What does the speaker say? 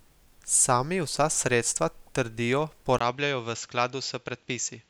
Sami vsa sredstva, trdijo, porabljajo v skladu s predpisi.